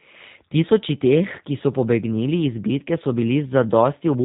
Tisoči teh, ki so pobegnili iz bitke, so bili zadosti